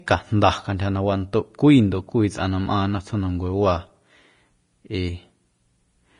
cajnda cantyja na wandoꞌ cwii ndoꞌ cwii tsꞌaⁿ na mꞌaaⁿ nnom tsjoomnancuewaa ee